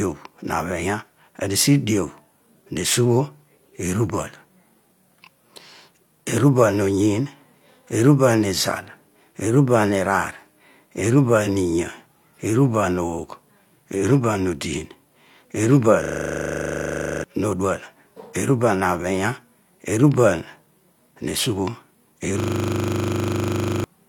dianesugho. erubal. erubal noyiin. erubal nizal erubal nraar erubal niya erubal agh. erubal nodin erubal nodiual. erubalua biya. erubal resugho erubal